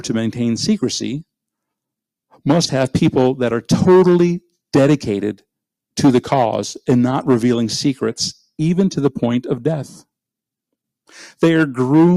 to maintain secrecy, must have people that are totally dedicated to the cause and not revealing secrets, even to the point of death. They are groomed